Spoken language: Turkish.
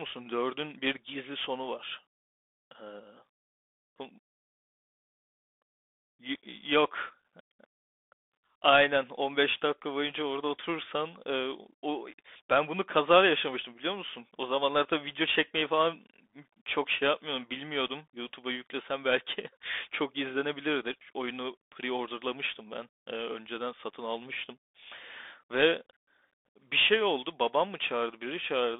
musun? dördün bir gizli sonu var. Eee, bu- y- yok. Aynen 15 dakika boyunca orada oturursan e, o ben bunu kaza yaşamıştım biliyor musun? O zamanlar tabii video çekmeyi falan çok şey yapmıyorum bilmiyordum. YouTube'a yüklesem belki çok izlenebilirdi. Oyunu pre-orderlamıştım ben. E, önceden satın almıştım ve bir şey oldu. Babam mı çağırdı, biri çağırdı.